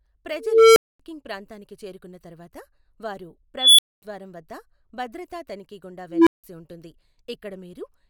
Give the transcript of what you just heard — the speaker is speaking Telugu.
పార్కింగ్ ప్రాంతానికి చేరుకున్న తర్వాత, వారు ద్వారం వద్ద భద్రతా తనిఖీ గుండా ఉంటుంది, ఇక్కడ మీరు